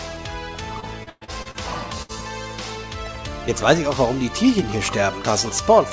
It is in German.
Jetzt weiß ich auch, warum die Tierchen hier sterben. Da sind Spawnflächen